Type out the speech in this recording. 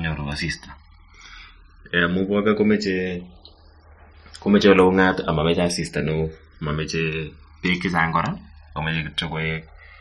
asista amun bobeek komoche oleung'at amomoche asista neoo momoche beek chechang kora moche kityo